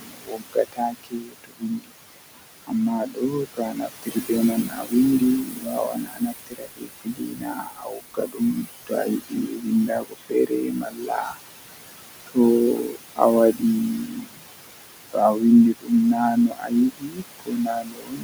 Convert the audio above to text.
waduki ko ayidi